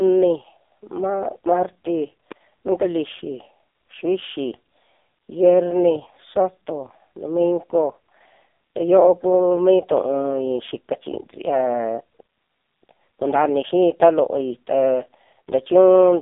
Luni, ma- marti, minko lixi, xiuxi, xierni, suvato, dominko, yaa yo'o kuu mi tu'ui xika chi yaak kunta ini xii ta looi ta ntachiñu